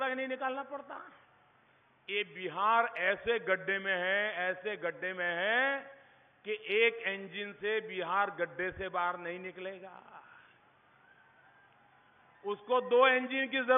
है कि नहीं निकालना पड़ता ये बिहार ऐसे गड्ढे में है ऐसे गड्ढे में है कि एक इंजन से बिहार गड्ढे से बाहर नहीं निकलेगा उसको दो इंजन की